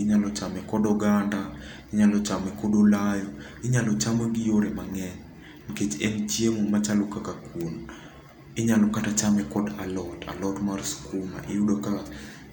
inyalo chame kod oganda, inyalo chame kod olayo. Inyalo chame gi yore mang'eny nikech en chiemo machalo kaka kuon. Inyalo kata chame kod alot, alot mar skuma iyudo ka